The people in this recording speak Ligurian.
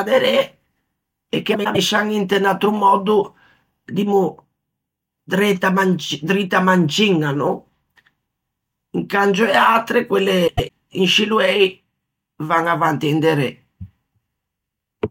derê e che â mescian inte un atro mòddo, dimmo dreta manci- drita manciña no. Incangio e atre, quelle in scî loei, van avanti e inderê.